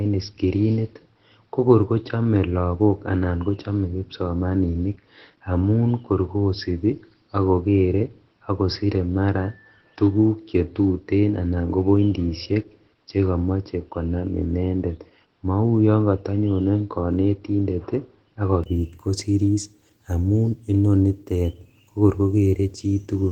en skirinit, kokor kochame lagok anan kochame kipsomaninik amun kor kosipi ak kogere ak kosire mara tuguk che tuten anan ko marakopointisiek che kimoche konam inendet. Mauyon katanyone kanetindet ak kopit kosiris amun inonitet kokor kogere chitugul.